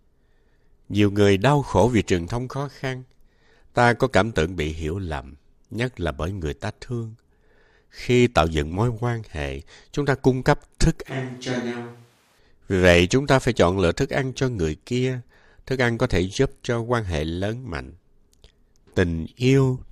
nhiều người đau khổ vì truyền thông khó khăn ta có cảm tưởng bị hiểu lầm nhất là bởi người ta thương khi tạo dựng mối quan hệ chúng ta cung cấp thức ăn cho nhau vì vậy chúng ta phải chọn lựa thức ăn cho người kia thức ăn có thể giúp cho quan hệ lớn mạnh tình yêu